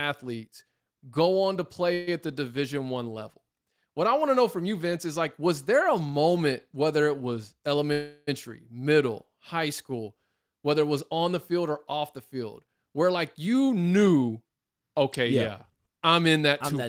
athletes go on to play at the Division One level. What I want to know from you, Vince, is like, was there a moment, whether it was elementary, middle, high school, whether it was on the field or off the field, where like you knew, okay, yeah, yeah I'm in that two